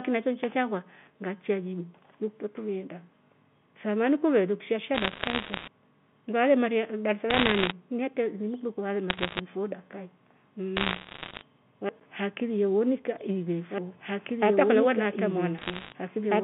ncho chakwa ngachia limu nikutro truveenda samani kuveeli kusha shi dakikayi fo mnndu ale marilia daarsa la nane netre elimu kuliko alemaria fom foo dakika yi mm akili ye wonika ivefo hatra ukanekolya waneatra mwana akili ye